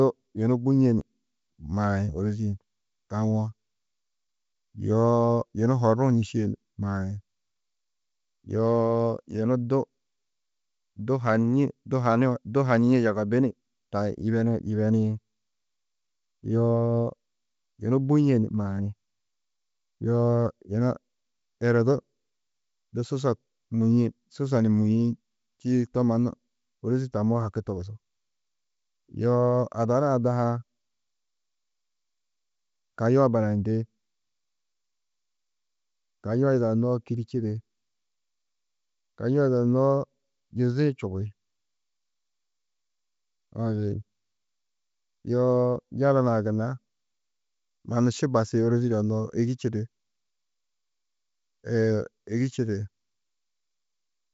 yunu buîe ni maĩ ôrozi-ĩ, dawo yoo yunu horruũ nîšie ni maĩ, yoo yunu du du hanîe du hanuũ du hanîe yagabi ni taĩ, yebenuũ yibeniĩ, yoo yunu buîe ni maĩ, yoo yunu eredu du susa mûie, susa ni mûĩ, čîidi to mannu ôrozi tammoó haki togusú. Yoo ada nuã daha-ã kayuã barayindi, kayuã yidadunnoó kîri čidi, kayuã yidadunnoó yizi-ĩ čubi, mazu njîn, yoo yala nuã gunna mannu ši basi ôrozi yidadunnoó, êgi čidi, êgi čidi,